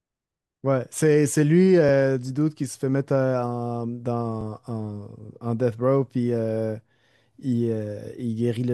Ouais. C'est c'est lui euh, du doute qui se fait mettre euh, en, dans, en, en Death Row, puis euh, il, euh, il guérit les